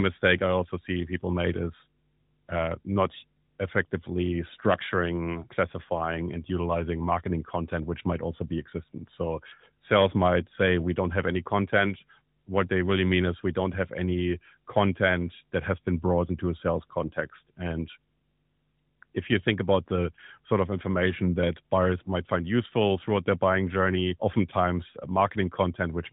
mistake I also see people made is uh, not effectively structuring, classifying, and utilizing marketing content, which might also be existent. So sales might say, we don't have any content what they really mean is we don't have any content that has been brought into a sales context. And if you think about the sort of information that buyers might find useful throughout their buying journey, oftentimes uh, marketing content, which